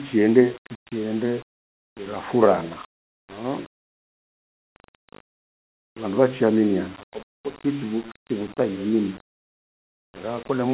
wechiende kichiende irafurana vandu vaachiani nihiana kwaku kakichivu kichivu tai yaniiana mira kole